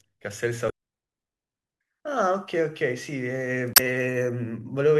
Castello di São Ah, ok, ok, sì, eh, ehm, volevo